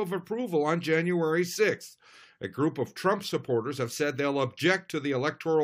of approval on January 6th. A group of Trump supporters have said they'll object to the Electoral